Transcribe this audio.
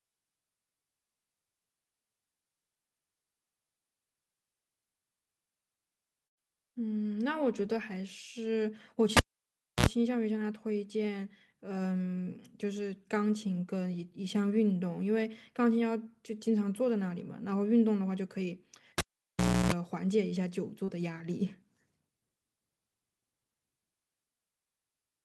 嗯，那我觉得还是我其倾向于向他推荐，嗯，就是钢琴跟一一项运动，因为钢琴要就经常坐在那里嘛，然后运动的话就可以个缓解一下久坐的压力。